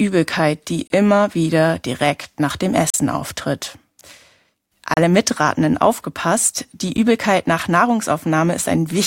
Übelkeit, die immer wieder direkt nach dem Essen auftritt. Alle Mitratenden aufgepasst, die Übelkeit nach Nahrungsaufnahme ist ein